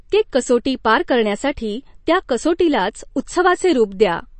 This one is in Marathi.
प्रत्येक कसोटी पार करण्यासाठी त्या कसोटीलाच उत्सवाचे रूप द्या.